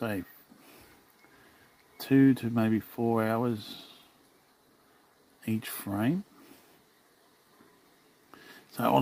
say, two to maybe four hours each frame. So I i